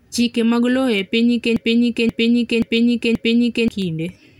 chike mag lowo e piny Kenya kinde